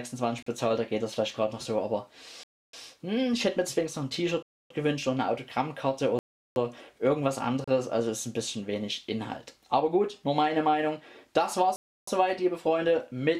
26 bezahlt, da geht das vielleicht gerade noch so, aber hm, ich hätte mir jetzt noch ein T-Shirt gewünscht oder eine Autogrammkarte oder irgendwas anderes. Also ist ein bisschen wenig Inhalt. Aber gut, nur meine Meinung. Das war's soweit, liebe Freunde, mit